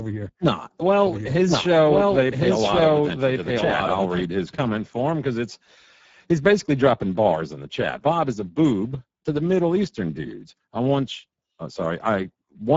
over here. Nah. Well, his show, they pay a lot of attention to the chat. I'll read his comment for him because it's he's basically dropping bars in the chat. Bob is a boob to the Middle Eastern dudes. I want oh, sorry, I want